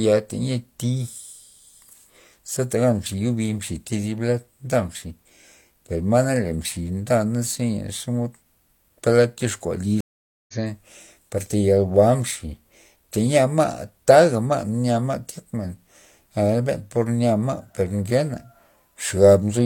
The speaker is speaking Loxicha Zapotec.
ya teyia tijj ze tagan mxi thi di lad nda mxi per la le mxi ndana zenya xomod poland tyoxkua liz ze par tayal jwa' mxi teyia ma' taga nya ma' nya ma' tyakmen a la ben por nya ma' pen ngena xab nzo